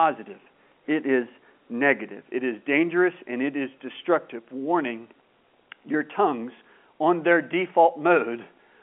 positive, it is negative. It is dangerous and it is destructive. Warning your tongues on their default mode